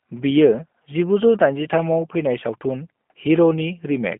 बियो 1983 आव फैनाय सावथुन हीरोनि रीमेक।